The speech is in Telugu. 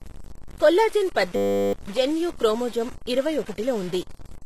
కొల్లాజెన్ పద్దెనిమిది జన్యువు క్రోమోజోమ్ ఇరవై ఒకటిలో ఉంది.